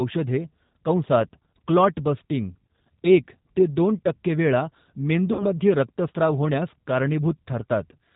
औषधे कंसात clot busting एक ते दोन टक्के वेळा मेंदूमध्ये रक्तस्त्राव होण्यास कारणीभूत ठरतात,